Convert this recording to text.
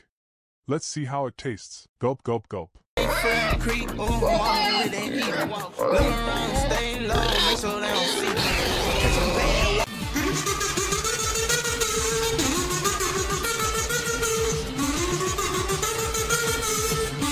Let's see how it tastes. Gulp, gulp, gulp. Creep, walk,